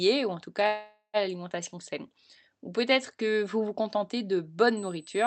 ou en tout cas l'alimentation saine. Ou peut-être que vous vous contentez de bonne nourriture, mais elles